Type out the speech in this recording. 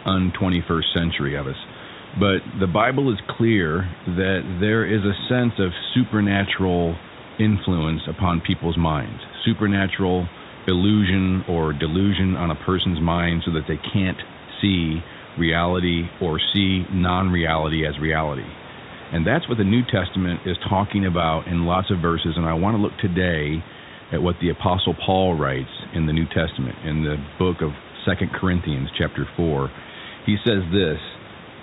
un 21st century of us, but the Bible is clear that there is a sense of supernatural influence upon people's minds, supernatural illusion or delusion on a person's mind so that they can't see reality or see non reality as reality. And that's what the New Testament is talking about in lots of verses. And I want to look today at what the apostle Paul writes in the New Testament in the book of Second Corinthians chapter 4. He says this,